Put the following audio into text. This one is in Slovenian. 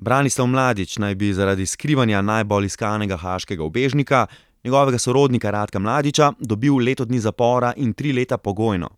Branislav Mladić naj bi zaradi skrivanja najbolj iskanega haaškega ubežnika, njegovega sorodnika Ratka Mladića, dobil leto dni zapora in tri leta pogojno.